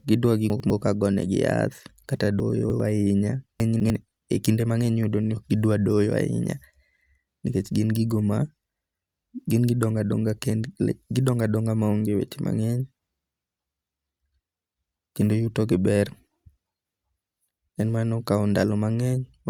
gidwa gik moko ka go ne gi yath kata doyo ahinya. Ng'enyne e kinde mang'eny iyudo ni ok gidwa doyo ahinya nikech gin gigo ma gidongo adonga ma onge weche mang eny kendo yuto gi ber. En mana ni okwa ndalo mang eny